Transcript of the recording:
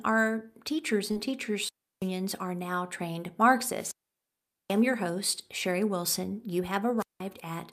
our teachers and teachers' unions are now trained Marxists. your host, Sherry Wilson. You have arrived at